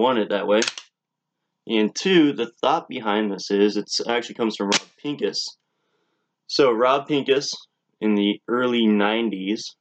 want it that way, and two, the thought behind this is it actually comes from Rob Pincus. So Rob Pincus, in the early '90s,